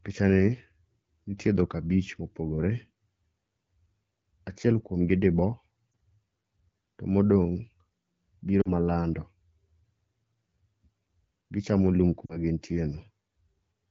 Picha ni nitie dhok abich mopogore. Achiel kuomgi dibo to modong' biro ma lando. Kichamo lum kuma gintie no.